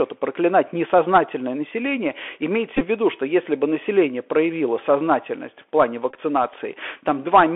счету, проклинать несознательное население, имейте в виду, что если бы население проявило сознательность в плане вакцинации там два